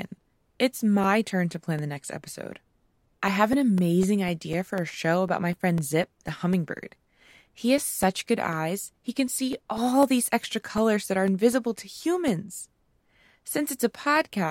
It's my turn to plan the next episode. I have an amazing idea for a show about my friend Zip, the hummingbird. He has such good eyes, he can see all these extra colors that are invisible to humans. Since it's a podcast,